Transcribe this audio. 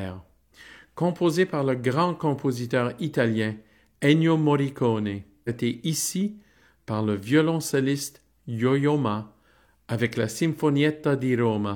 composé par le grand compositeur italien Ennio Morricone interprété ici par le violoncelliste Yo-Yo Ma avec la Sinfonietta di Roma